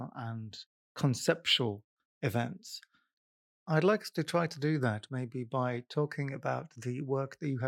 and conceptual events. I'd like to try to do that maybe by talking about the work that you